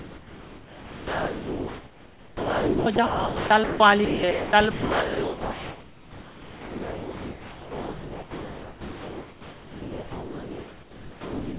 nago yo, nago taalnan nya janga gɔ tal bwali gə lai təma shel yamʊ nya nəba gun yamʊ nya nɔɔma ma ga kʊm cillo nəbni tuwa mwele yaja tuwa mwemo,